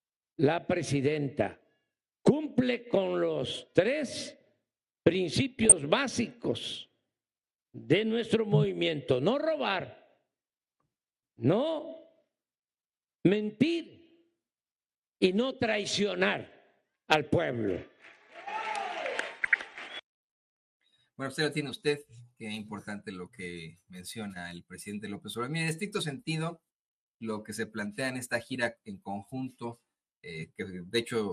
la presidenta. Cumple con los tres principios básicos de nuestro movimiento. No robar, no mentir y no traicionar al pueblo. Bueno, usted pues, lo tiene usted. Qué importante lo que menciona el presidente López Obrador. Mira, en estricto sentido, lo que se plantea en esta gira en conjunto, eh, que de hecho